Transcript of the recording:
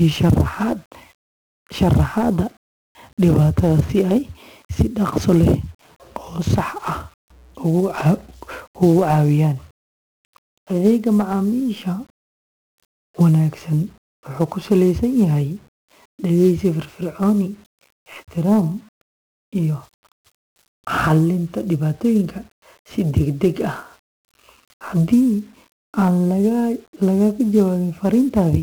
iyo sharaxaadda dhibaatada si ay si dhakhso leh oo sax ah kuugu caawiyaan. Adeegga macaamiisha wanaagsan wuxuu ku salaysan yahay dhegeysi firfircoon, ixtiraam, iyo xallinta dhibaatooyinka si degdeg ah. Haddii aan lagaaga jawaabin farriintaadii